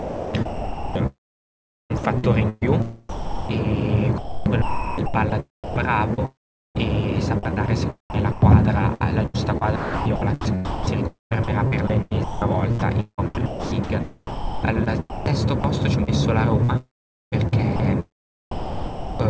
eh, un, un fattore in più e comunque il Palladino è bravo e saprà dare secondo me la quadra, la giusta quadra alla Viola che secondo me si riconfermerà per l'ennesima volta in Conference League. Al sesto posto ci ho messo la Roma perché uh, mm,